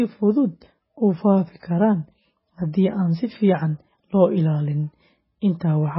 fudud u faafi karaan haddii aan si fiican loo ilaalin. Intaa waxaa